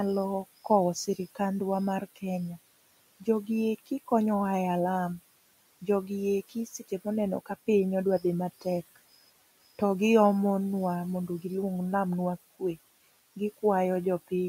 nyalo kowo sirkandwa mar Kenya. Jo gi eki konyowa e alam, jo gi eki seche ma oneno ka pinywa odwa dhi ma tek to gi omonwa mondo gi lamnwa kwe .Gi kwayo jopiny